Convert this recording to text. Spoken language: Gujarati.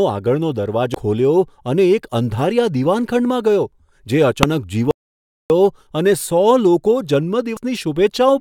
આગળનો દરવાજો ખોલ્યો અને એક અંધારિયા દીવાનખંડમાં ગયો, જે અચાનક જીવંત ગયો અને સો લોકો જન્મદિવસની શુભેચ્છાઓ